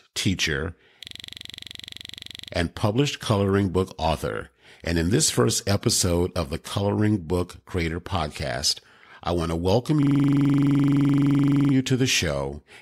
teacher, and published coloring book author. And in this first episode of the Coloring Book Creator Podcast, I want to welcome you to the show